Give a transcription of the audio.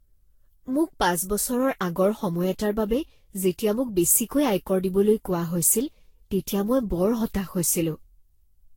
মোক পাঁচ বছৰৰ আগৰ সময় এটাৰ বাবে যেতিয়া মোক বেছিকৈ আয়কৰ দিবলৈ কোৱা হৈছিল তেতিয়া মই বৰ হতাশ হৈছিলোঁ।